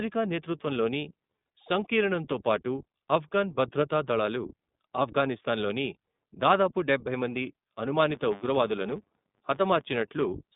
America నేతృత్వంలోని సంకీర్ణంతో పాటు ఆఫ్ఘన్ భద్రతా దళాలు ఆఫ్ఘనిస్తాన్లోని దాదాపు డబ్బై మంది అనుమానిత ఉగ్రవాదులను హతమార్చినట్లు